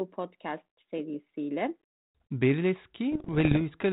bu podcast serisiyle. Berileski ve Louis